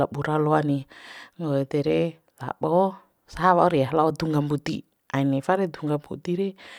bura loa ni ngo ede re lab'o saha waur ya la'o dungga mbudi ain nefa re dungga mbudi re